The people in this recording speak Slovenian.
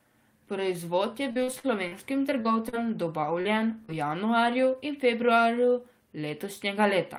Proizvod je bil slovenskim trgovcem dobavljen v januarju in februarju letošnjega leta.